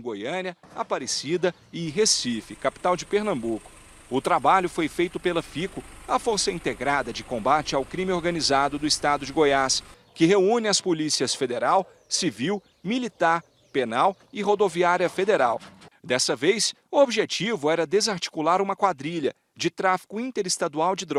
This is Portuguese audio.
Goiânia, Aparecida e Recife, capital de Pernambuco. O trabalho foi feito pela FICO, a Força Integrada de Combate ao Crime Organizado do Estado de Goiás, que reúne as polícias federal, civil, militar, penal e rodoviária federal. Dessa vez, o objetivo era desarticular uma quadrilha de tráfico interestadual de